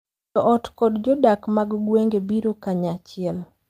Jo ot kod jodak mag gwenge biro kanyachiel,